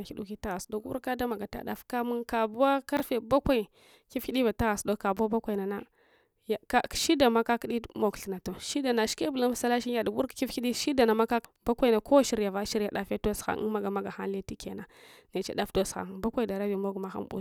ghiduke tagha sudoka wurka damagata dafa abowa karfe bakawai ghifguidi batagha sudokgadzows bakwai nana kak shidama kakditumog thunna toh shidana shike bul un sallah chi wurka yad ghif ghidi shidanama kakdi balwaina lowa shir yeva shirya dafe tozghang un megam agahang lati kenns neche dafe toz hang salewai nda rabi mogna ghadushinghad